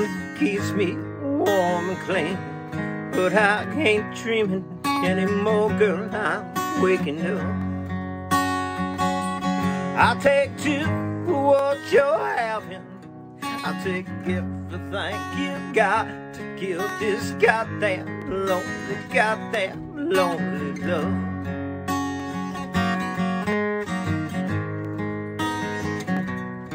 one keeps me warm and clean. But I ain't dreaming anymore, girl, I'm waking up. I'll take two for what you're having. I'll take thank you got to kill this goddamn lonely, goddamn lonely love.